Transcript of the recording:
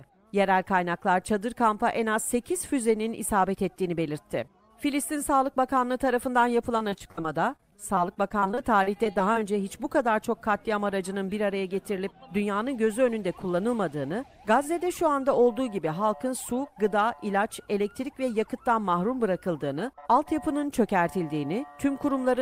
Yerel kaynaklar çadır kampa en az 8 füzenin isabet ettiğini belirtti. Filistin Sağlık Bakanlığı tarafından yapılan açıklamada Sağlık Bakanlığı tarihte daha önce hiç bu kadar çok katliam aracının bir araya getirilip dünyanın gözü önünde kullanılmadığını, Gazze'de şu anda olduğu gibi halkın su, gıda, ilaç, elektrik ve yakıttan mahrum bırakıldığını, altyapının çökertildiğini, tüm kurumların